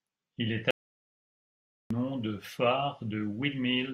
Il est nom de phare de Windmill